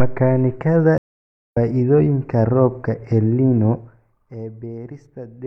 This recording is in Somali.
Makaanikada faa'iidooyinka roobabka El Niño ee beerista